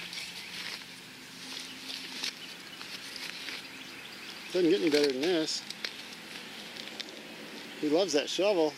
Doesn't get any better than this. He loves that shovel,